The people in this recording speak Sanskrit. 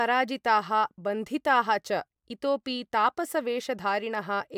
पराजिताः बन्धिताः च, इतोपि तापसवेषधारिणः